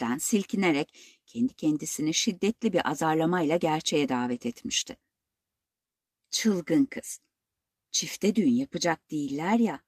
silkinerek kendi kendisini şiddetli bir azarlamayla gerçeğe davet etmişti. Çılgın kız. Çifte düğün yapacak değiller ya.